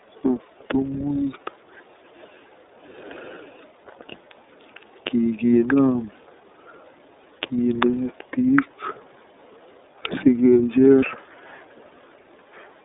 ak tungwek. Kikinam kineet biik asikejer